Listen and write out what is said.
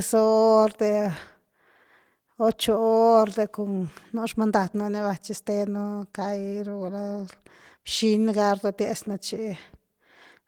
hor, de ocho hor de com nu’u shmand nu niva chis tenu cairu guula bshinga’a rdutiasnu’ chi,